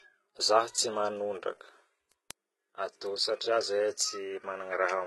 Zaho tsy manondraka atô satria zahay tsy managna rah